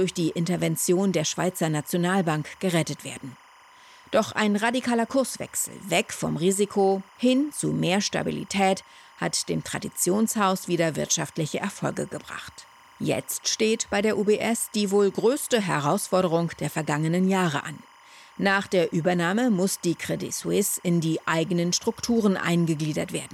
durch die Intervention der Schweizer Nationalbank gerettet werden. Doch ein radikaler Kurswechsel weg vom Risiko hin zu mehr Stabilität hat dem Traditionshaus wieder wirtschaftliche Erfolge gebracht. Jetzt steht bei der UBS die wohl größte Herausforderung der vergangenen Jahre an. Nach der Übernahme muss die Credit Suisse in die eigenen Strukturen eingegliedert werden.